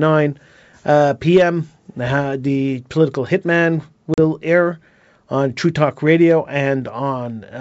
uh, p.m. Uh, the Political Hitman will air on True Talk Radio and on